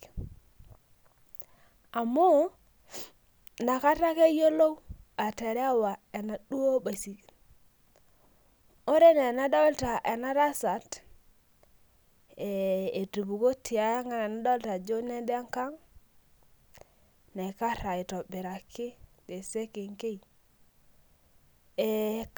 burek amu enakata ake eyiolou atarewa ena duo baisikili ore ena enadulitaa ena tasat ee etupukuo tiang adolita Ajo Nena engag naikara aitobiraki tee sekengei